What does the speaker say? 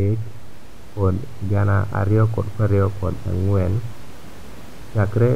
adek kod gana ariyo kod prariyo kod ang'wen chakre